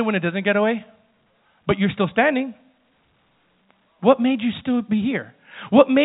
when it doesn't get away? But you're still standing. What made you still be here? What made